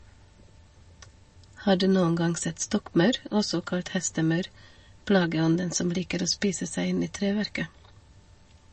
Har du noen gang sett stokkmaur, også kalt hestemaur, plageånden som liker å spise seg inn i treverket?